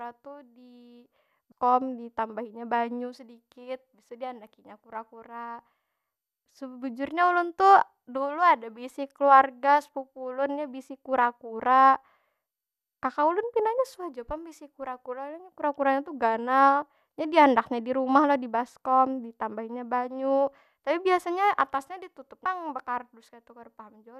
tu di baskom, di tambahinya banyu sedikit abis tu diandakinya kura- kura. Sebujurnya ulun tu, dahulu ada beisi keluarga, sepupu ulun nya bisi kura- kura. Kaka ulun pinanya suah jua pang bisi kura- kura, nya kura- kuranya tu ganal. Nya diandaknya di rumah lo, di baskom ditambahinya banyu. Tapi biasanya atasnya ditutupnya pang bekardus kaytu, kada paham jua